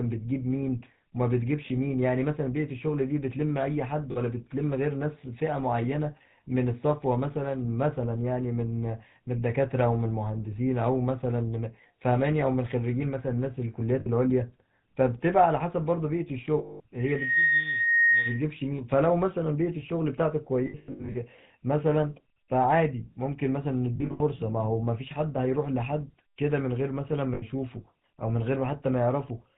بتجيب مين وما بتجيبش مين يعني مثلا بيئة الشغل دي بتلم اي حد ولا بتلم غير ناس فئة معينة من الصفوة مثلا مثلا يعني من من الدكاترة او من المهندسين او مثلا فهماني او من خريجين مثلا ناس الكليات العليا فبتبقى على حسب برضه بيئة الشغل هي بتجيب مين وما بتجيبش مين فلو مثلا بيئة الشغل بتاعتك كويسة اللي- مثلا فعادي ممكن مثلا نديله فرصة ما هو ما فيش حد هيروح لحد كده من غير مثلا ما يشوفه او من غير ما حتى ما يعرفه